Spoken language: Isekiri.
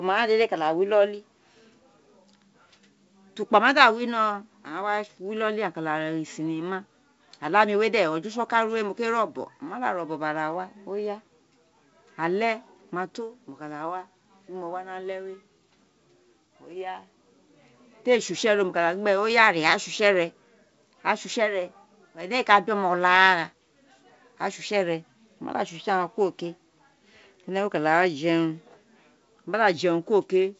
ona dede kada wi inoli, utukpa ma da wino, aghan wa wi inoli, a ka da gho egho cinema o̱laami wé de̱ o̱jo̱ use̱ kaaru we̱ mo kpé ré obo̱n mo ma da ré obon gbe da wa, ale ma to mo ka da wa ni ale̱ wé di é sé use̱ wé mo ka da gih réra sé use̱ re, ra sé use̱ re̱, e̱ne̱ éè a da oma o̱laagha, ra se̱ use̱ re di ghan se̱ use̱ ghan kuro e̱ne̱ ka da jerun e̱ne̱ ma da jerun kuro ke